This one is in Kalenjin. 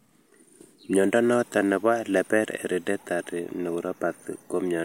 Mnyondo noton nebo Leber hereditary neuropathy ko mnyondo